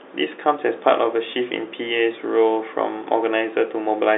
this comes as part of a shift in PA's role from organiser to mobiliser